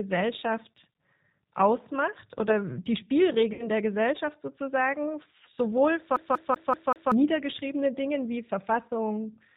Gesellschaft ausmacht oder die Spielregeln der Gesellschaft sozusagen, sowohl von niedergeschriebenen Dingen wie Verfassung,